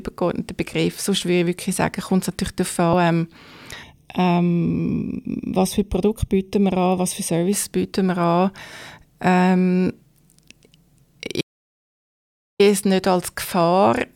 übergeordneter Begriff. Sonst würde ich wirklich sagen, kommt es natürlich darauf an, ähm, ähm, was für Produkte bieten wir an, was für Services bieten wir an. Ähm, ich sehe es nicht als Gefahr